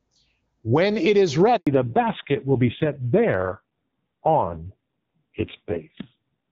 When it is ready, the basket will be set there on its base.